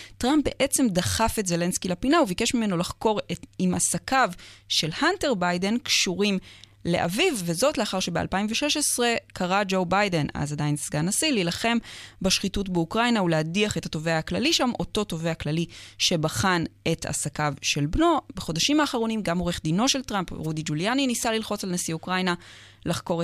טראמפ בעצם דחף את זלנסקי לפינה, הוא ביקש ממנו לחקור את, עם עסקיו של הנטר ביידן קשורים לאביו, וזאת לאחר שב-2016 קרא ג'ו ביידן, אז עדיין סגן נשיא, להילחם בשחיתות באוקראינה ולהדיח את התובע הכללי שם, אותו תובע כללי שבחן את עסקיו של בנו. בחודשים האחרונים גם עורך דינו של טראמפ, רודי ג'וליאני, ניסה ללחוץ על נשיא אוקראינה לחקור